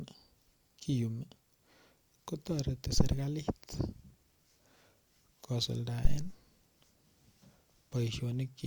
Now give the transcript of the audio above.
kiyumi kotoreti serikalit kosuldaen boishonik chi